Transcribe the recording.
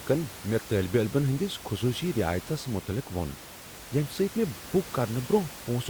مےٚ طالب علمن ہنٛدس خصوصی رعایتس متعلق وو٘ن ییٚمہ سۭتۍ مےٚ بُک کرنہٕ برٛونٛہہ پونسہٕ